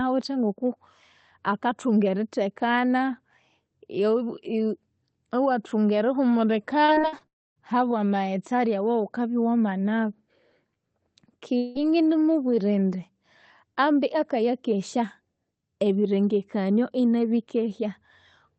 anawithe ngoku akathunga erithekana, iyoyu iyu- iwathunga erihumulikana habwamaghetse alya awaghukabya iwamanaba. Keghe ingindimubwira indi ambi akayakesha ebirengekanio inabikehya